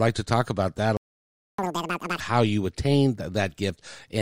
like to talk about that a little bit about about how you attained that gift